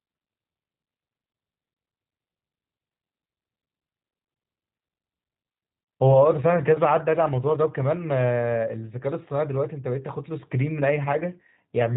هو اه ده فعلا كذا عدى على الموضوع ده وكمان آه، الذكاء الاصطناعي دلوقتي انت بقيت تاخد له سكرين من اي حاجه يعملها